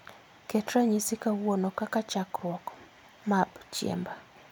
Ket ranyisi kawuono kaka chakrwok marb chiemba